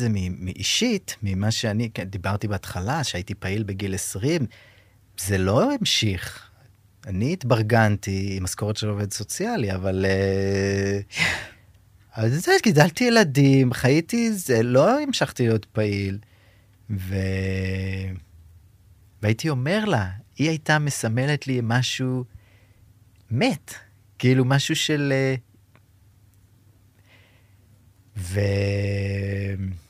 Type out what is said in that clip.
זה מאישית, ממה שאני כן, דיברתי בהתחלה, שהייתי פעיל בגיל 20, זה לא המשיך. אני התברגנתי עם משכורת של עובד סוציאלי, אבל... אז אה, זה, גידלתי ילדים, חייתי, זה, לא המשכתי להיות פעיל. ו... והייתי אומר לה, היא הייתה מסמלת לי משהו מת. כאילו משהו של... אה, ו...